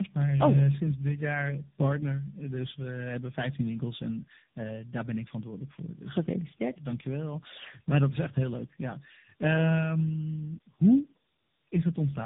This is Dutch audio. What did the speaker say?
maar oh. eh, sinds dit jaar partner. Dus we hebben 15 winkels en eh, daar ben ik verantwoordelijk voor. Dus Gefeliciteerd. Dankjewel. Maar dat is echt heel leuk, ja. Ehm, hoe is dat ontstaan?